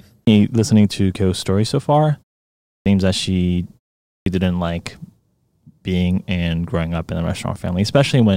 Listening to Kyo's story so far, seems that she truly didn't like being and growing up in a restaurant family, especially when